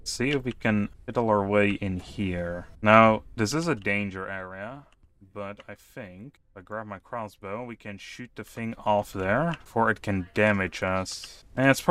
See if we can fiddle our way in here. Now, this is a danger area, but I think if I grab my crossbow, we can shoot the thing off there before it can damage us. And it's